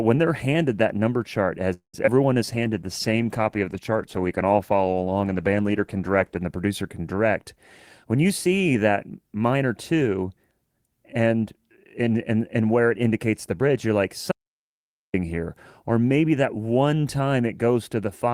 when they're handed that number chart, as everyone is handed the same copy of the chart so we can all follow along and the band leader can direct and the producer can direct, when you see that minor two and and, and, and where it indicates the bridge, you're like, something's here. Or maybe that one time it goes to the five